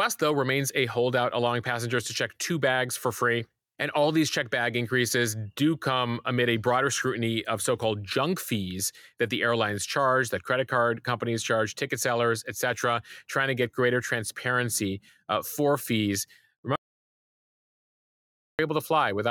though, remains a holdout, allowing passengers to check two bags for free. And all these check bag increases do come amid a broader scrutiny of so-called junk fees that the airlines charge, that credit card companies charge, ticket sellers, etc., trying to get greater transparency uh, for fees. Remember, able to fly without